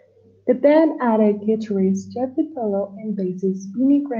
The band added guitarist Jeff Vitolo and bassist Vinnie